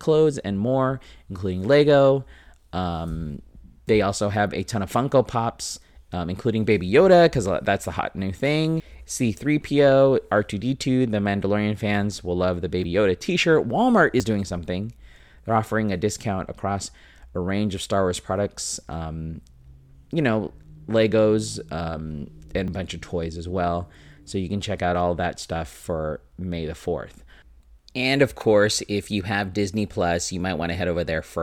clothes, and more, including Lego. Um, they also have a ton of Funko Pops, um, including Baby Yoda, because uh, that's the hot new thing. C3PO, R2D2, the Mandalorian fans will love the Baby Yoda t shirt. Walmart is doing something. They're offering a discount across a range of Star Wars products, um, you know, Legos, um, and a bunch of toys as well. So you can check out all that stuff for May the 4th. And of course, if you have Disney Plus, you might want to head over there